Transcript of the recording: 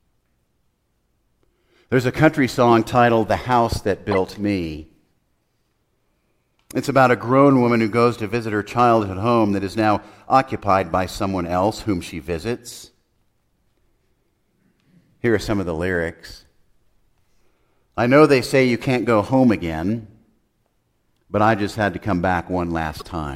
There's a country song titled The House That Built Me. It's about a grown woman who goes to visit her childhood home that is now occupied by someone else whom she visits. Here are some of the lyrics I know they say you can't go home again, but I just had to come back one last time.